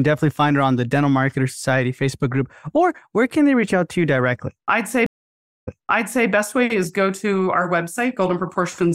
definitely find her on the Dental Marketer Society Facebook group. Or where can they reach out to you directly? I'd say best way is go to our website,